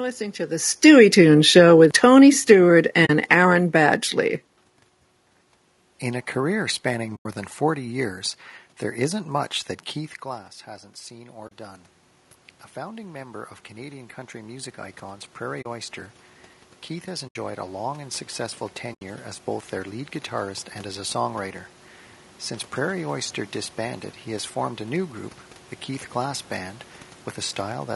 listening to the Stuey Tune Show with Tony Stewart and Aaron Badgley. In a career spanning more than 40 years, there isn't much that Keith Glass hasn't seen or done. A founding member of Canadian country music icons Prairie Oyster, Keith has enjoyed a long and successful tenure as both their lead guitarist and as a songwriter. Since Prairie Oyster disbanded, he has formed a new group, the Keith Glass Band, with a style that